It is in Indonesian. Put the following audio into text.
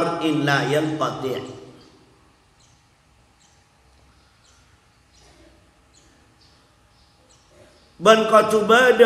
far'in la yanqati' ban ada